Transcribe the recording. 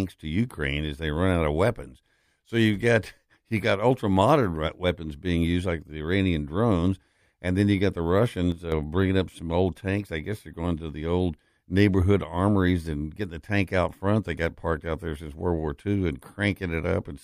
to Ukraine as they run out of weapons. So you got you got ultra modern weapons being used, like the Iranian drones, and then you got the Russians uh, bringing up some old tanks. I guess they're going to the old neighborhood armories and get the tank out front they got parked out there since World War II and cranking it up and